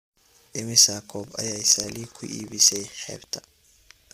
Immisa koob ayay sally ku iibisay xeebta?